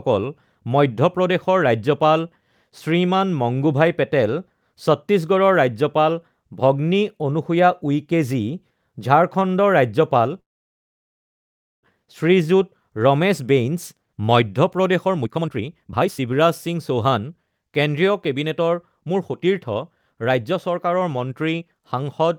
মধ্যপ্ৰদেশৰ ৰাজ্যপাল শ্ৰীমান মংগুভাই পেটেল, চত্তীশড়ৰৰ ৰাজ্যপাল ভগ্নী অনুসূয়া উইকে জী, ঝাৰখণ্ডৰ ৰাজ্যপাল শ্ৰীযুত ৰমেশ বেইনছ, মধ্যপ্ৰদেশৰ মুখ্যমন্ত্ৰী ভাই শিৱৰাজ সিং চৌহান, কেন্দ্ৰীয় কেবিনেটৰ মোৰ সতীৰ্থ, ৰাজ্য চৰকাৰৰ মন্ত্ৰী, সাংসদ,